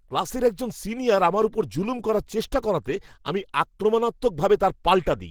ক্লাসের একজন সিনিয়র আমার ওপর জুলুম করার চেষ্টা করাতে, আমি আক্রমাণাত্মক ভাবে তার পাল্টা দিই।